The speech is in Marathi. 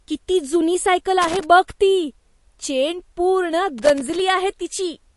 किती जुनी सायकल आहे बघ ती, चेन पूर्ण गंजली आहे तिची.